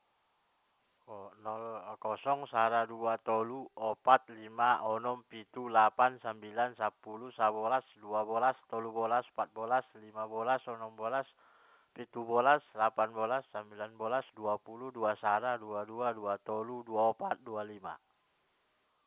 nol, kosong, sada, dua, tolu, opat, lima, onom, pitu, lapan, sambilan, sappuluh, sabolas, dua bolas, tolu bolas, opat bolas, lima bolas, onom bolas, pitu bolas, lapan bolas, sambilan bolas, dua puluh, dua sada, dua dua, dua tolu, dua opat, dua lima.